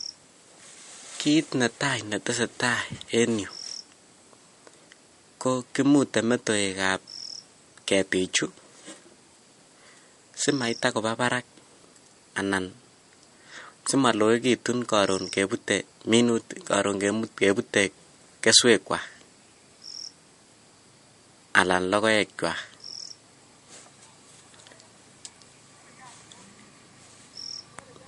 Kiit netai netesetai en yuu ko kimute metoekab ketichu simaitakoba barak anan simoloekitun koron kebute minutik, koron kebute keswekwak alaan lokoekwak,